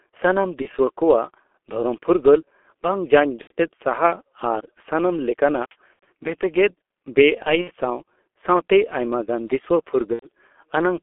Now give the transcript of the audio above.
ᱥᱟᱱᱟᱢ ᱫᱤᱥᱣᱟᱹ ᱠᱚᱣᱟᱜ ᱫᱷᱚᱨᱚᱢ ᱯᱷᱩᱜᱟᱹᱞ, ᱵᱟᱝ ᱡᱟᱜ ᱡᱚᱴᱮᱫ ᱥᱟᱦᱟ ᱟᱨ ᱥᱟᱱᱟᱢ ᱞᱮᱠᱟᱱᱟᱜ ᱵᱷᱮᱯᱮᱜᱮᱫ ᱵᱮ ᱟᱹᱭᱤᱱ ᱥᱟᱣ ᱥᱟᱣᱛᱮ ᱟᱭᱢᱟᱜ ᱫᱤᱥᱦᱟᱹ ᱯᱷᱩᱨᱜᱟᱹᱞ ᱟᱱᱟᱜ